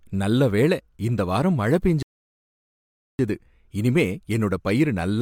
நல்ல வேளை இந்த வாரம் மழை பெஞ்சது, இனிமே என்னோட பயிரு நல்லா